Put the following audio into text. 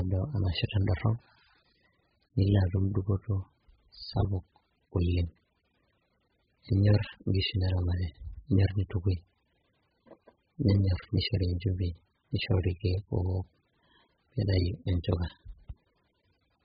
arashu tendorrop nilo atum dupoto sapuk oleng enyorr inkishu neramati nenyorr nitukui nenyorr nishori inchumbin nishori irkeek owok pitayu enchuka